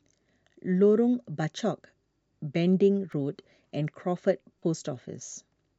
Lorong Bachok Pending Road and Crawford Post Office